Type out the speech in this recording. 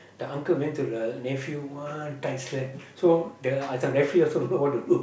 the uncle went to the nephew one tight slap so the uh this one the nephew also don't know what to do